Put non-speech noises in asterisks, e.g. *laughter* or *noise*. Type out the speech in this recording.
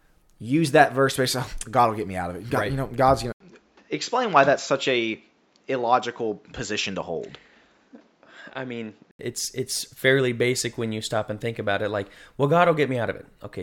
use that verse based on, oh, *laughs* God will get me out of it. God, right. You know, God's going to explain why that's such a illogical position to hold. I mean, it's it's fairly basic when you stop and think about it. Like, well, God will get me out of it. Okay,